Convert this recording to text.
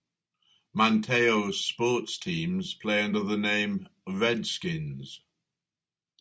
Manteo's sports teams play under the name Redskins.